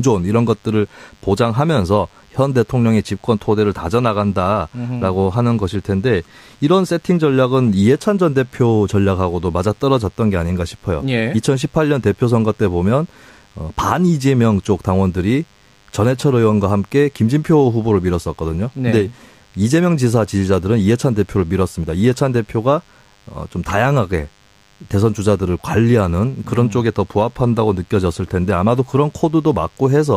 이런 것들을 보장하면서 현 대통령의 집권 토대를 다져나간다라고 음 하는 것일 텐데 이런 세팅 전략은 이해찬 전 대표 전략하고도 맞아떨어졌던 게 아닌가 싶어요. 예. 2018년 대표 선거 때 보면 어, 반 이재명 쪽 당원들이 전해철 의원과 함께 김진표 후보를 밀었었거든요. 네. 근데 이재명 지사 지지자들은 이해찬 대표를 밀었습니다. 이해찬 대표가 어, 좀 다양하게 대선 주자들을 관리하는 그런 음. 쪽에 더 부합한다고 느껴졌을 텐데 아마도 그런 코드도 맞고 해서